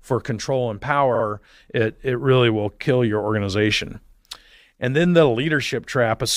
for control and power. It it really will kill your organization. And then the leadership trap,